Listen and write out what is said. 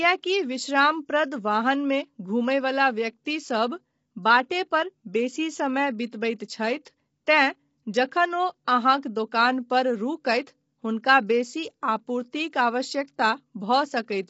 किएकी विश्रामप्रद वाहनमे घुमयवला व्यक्तिसभ बाटे पर बेसी समय बितबैत छथि तेँ जखन ओ अहाँक दोकान पर रूकथि हुनका बेसी आपूर्तिक आवश्यकता भऽ सकैत